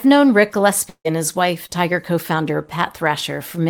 known Ric Gillespie and his wife, TIGHAR co founder Pat Thrasher, for